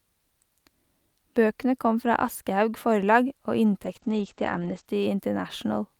Bøkene kom fra Aschehoug Forlag og inntektene gikk til Amnesty International: